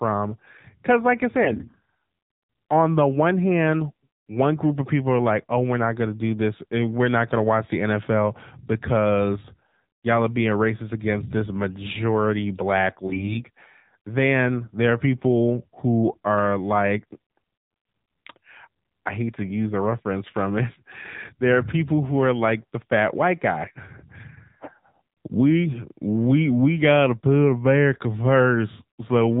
from because, like I said, on the one hand, one group of people are like, "Oh, we're not going to do this, and we're not going to watch the NFL because y'all are being racist against this majority black league." Then there are people who are like, I hate to use a reference from it. There are people who are like the fat white guy. We we we gotta put America first, so we